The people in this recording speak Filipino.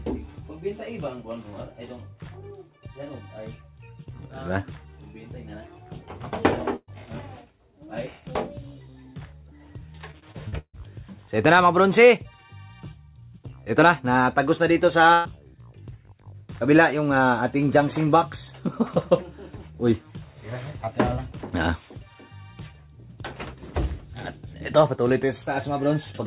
Pagbenta iba ang kuwan mo. Ay, itong... Yan oh, ay... Diba? Pagbenta na lang. Ay. So ito na mga bronze. Eh. Ito na, natagos na dito sa kabila yung uh, ating junction box. Uy. Ate na lang. ito, patuloy tayo sa taas mga bronze.